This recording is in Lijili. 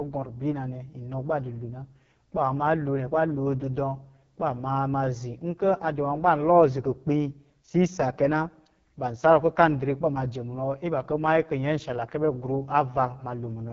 rugɔ̄ ribli nanɛ, inɔ kuba di loo na. Kuba ba maa loonɛ, kuba loo didɔ̄, kuba maa ma zi. Nkɔ̄ a di nwā kɔ̄ ban iɔɔ zi kukpi, sɛisa kɛ na, ban sarɔ kikandrɛ kuba majɛ munɔ, iba kɔ̄ manyi ki nyɛnshala kɛ bɛ grull ava ma loo munɔ